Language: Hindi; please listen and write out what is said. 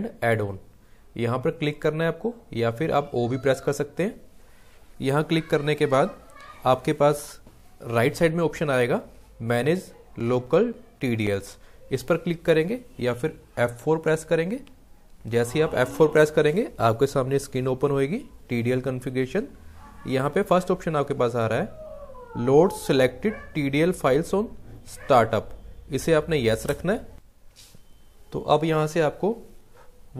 एड ऑन यहाँ पर क्लिक करना है आपको या फिर आप ओ भी प्रेस कर सकते हैं यहाँ क्लिक करने के बाद आपके पास राइट साइड में ऑप्शन आएगा मैनेज लोकल टी इस पर क्लिक करेंगे या फिर F4 प्रेस करेंगे जैसे ही आप F4 प्रेस करेंगे आपके सामने स्क्रीन ओपन होएगी टी डी एल कन्फिग्रेशन यहाँ पे फर्स्ट ऑप्शन आपके पास आ रहा है load selected T D L files on startup इसे आपने यस रखना है तो अब यहाँ से आपको